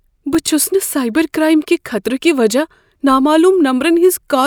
بہٕ چھس نہٕ سائبر کرائم کہ خطرٕ کِہ وجہہ نامعلوم نمبرن ہنز کال